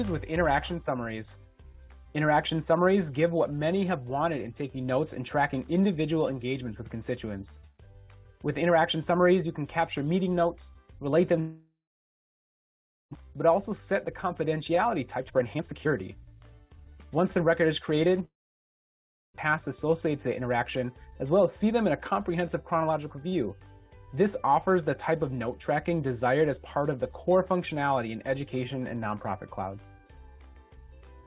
with interaction summaries. Interaction summaries give what many have wanted in taking notes and tracking individual engagements with constituents. With interaction summaries, you can capture meeting notes, relate them but also set the confidentiality typed for enhanced security. Once the record is created, tasks associated to the interaction, as well as see them in a comprehensive chronological view this offers the type of note tracking desired as part of the core functionality in education and nonprofit cloud.